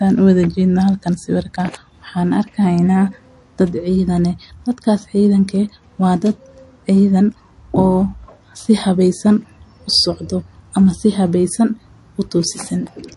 u wada jiino halkan si warka. Waxaan arkaaynaa dad ciidane. Dadkaas ciidankii waa dad ciidan oo si habaysan u socdo ama si habaysan u tuusisan.